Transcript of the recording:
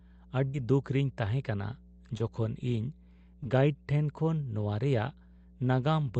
ᱟᱹᱰᱤ ᱫᱩᱠᱷ ᱨᱤᱧ ᱛᱟᱦᱮᱸ ᱠᱟᱱᱟ ᱡᱚᱠᱷᱚᱱ ᱤᱧ ᱜᱟᱭᱤᱰ ᱴᱷᱮᱱ ᱠᱷᱚᱱ ᱱᱚᱣᱟ ᱨᱮᱭᱟᱜ ᱱᱟᱜᱟᱢ